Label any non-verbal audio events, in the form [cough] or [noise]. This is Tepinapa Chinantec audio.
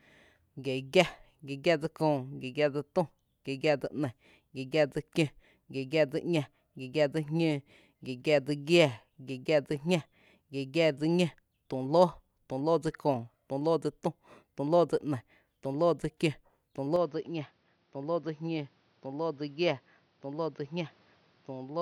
gi giⱥ, gi giⱥ dsí köö, gi giⱥ dsí tü, gi giⱥ dsí ‘ni, gi giⱥ dsí kió, gi giⱥ dsí ‘ñá, gi giⱥ dsí jñǿǿ, gi giⱥ dsí giáá, gi giⱥ dsí jñá, gi giⱥ dsí ñó, tu lǿǿ, tu lǿǿ dsi köö, [noise] tu lǿǿ dsi tü, tu lǿǿ dsi ‘ni, tu lǿǿ dsi kió, tu lǿǿ dsi ‘ñá, tu lǿǿ dsi jñǿǿ, tu lǿǿ dsi giaa, tu lǿǿ dsi jñá, tu lǿǿ